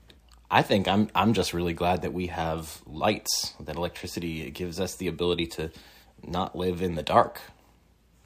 I think I'm I'm just really glad that we have lights. That electricity gives us the ability to not live in the dark.